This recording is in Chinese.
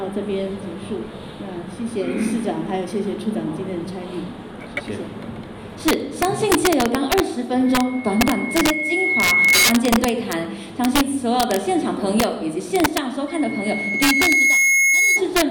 这边结束，那谢谢市长，还有谢谢处长今天的参与，谢谢。是相信借由刚二十分钟短短这些精华的关键对谈，相信所有的现场朋友以及线上收看的朋友，一定更知道台北市政